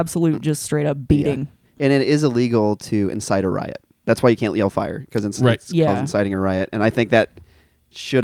absolute, just straight up beating. Yeah. And it is illegal to incite a riot. That's why you can't yell fire because it's, right. it's yeah. inciting a riot. And I think that should